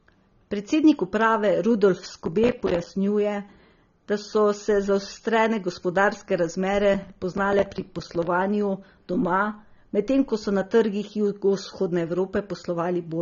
Predsednik uprave Rudolf Skobe pojasnjuje, da so se zaostrene gospodarske razmere poznale pri poslovanju doma, medtem ko so na trgih jugovzhodne Evrope poslovali